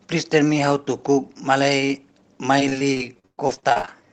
please tell me how to cook Maili Kofta